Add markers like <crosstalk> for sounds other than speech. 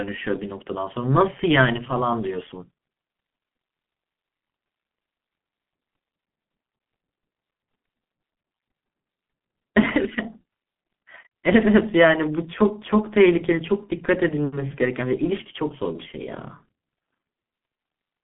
dönüşüyor bir noktadan sonra. Nasıl yani falan diyorsun. <laughs> Evet yani bu çok çok tehlikeli, çok dikkat edilmesi gereken bir şey. İlişki çok zor bir şey ya.